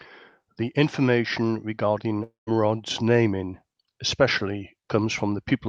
The information regarding Amrod's naming, especially, comes from "The